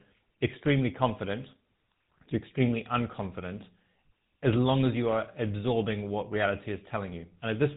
extremely confident to extremely unconfident as long as you are absorbing what reality is telling you. And at this